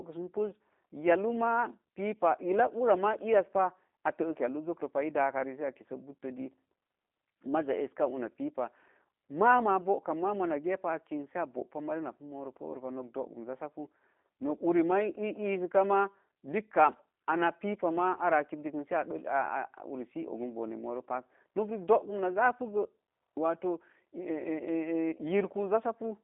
doogussun pus, yalu maa pipa, illa ura maa iya pa a te yalu zokro pa, ii daa ka rii sə a kisə buttə dii, maza eska unas pipa, mamma a boo kam ma mona gyapa a kin sə a boo pa, marina pu moro pou ro pah, nok dogum jassapu. Nok uri maa ii ee sə ka maa dikka ana pipa maa awa a kiddə kə sə a bəsə sə uri sə ogun bone morə paak. Nok riik doogum na japugə wato exe yirku jassapu,